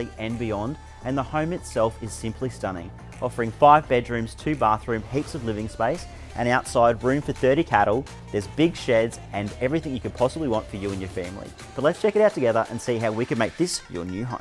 and beyond, and the home itself is simply stunning, offering five bedrooms, two bathrooms, heaps of living space, and outside room for 30 cattle, there's big sheds and everything you could possibly want for you and your family. But let's check it out together and see how we can make this your new home.